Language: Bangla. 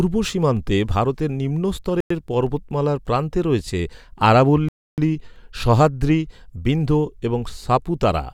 পূর্ব সীমান্তে ভারতের নিম্নস্তরের পর্বতমালার প্রান্তে রয়েছে, আরাবল্লী, সহ্যাদ্রি, বিন্ধ্য এবং সাপুতারা।